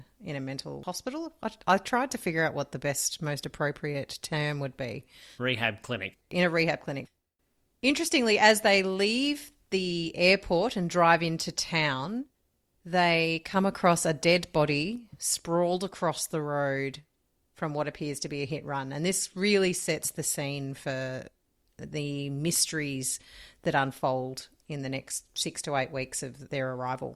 in a mental hospital. I, I, tried to figure out what the best, most appropriate term would be. Rehab clinic. In a rehab clinic. Interestingly, as they leave the airport and drive into town, they come across a dead body sprawled across the road from what appears to be a hit run, and this really sets the scene for the mysteries that unfold in the next six to eight weeks of their arrival.